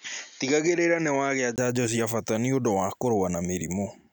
Tigagirirĩa niwagia njanjo cia bata nĩũndũ wa kurua na mĩrimũ